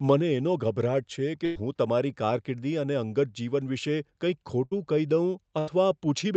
મને એનો ગભરાટ છે કે હું તમારી કારકિર્દી અને અંગત જીવન વિશે કંઇક ખોટું કહી દઉં અથવા પૂછી